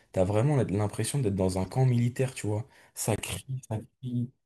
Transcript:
t'as vraiment la- l'impression d'être dans un camp militaire, tu vois. Ça crie, ça crie,